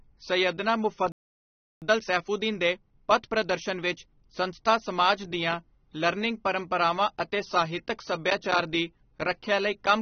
ਸਯਦਨਾ ਮੁਫੱਦਲ ਸੈਫੂਦੀਨ ਦੇ ਪਥਪ੍ਰਦਰਸ਼ਨ ਵਿੱਚ, ਸੰਸਥਾ ਸਮਾਜ ਦੀਆਂ ਲਰਨਿੰਗ ਪਰੰਪਰਾਵਾਂ ਅਤੇ ਸਾਹਿਤਕ ਸੱਭਿਆਚਾਰ ਦੀ ਰੱਖਿਆ ਲਈ ਕੰਮ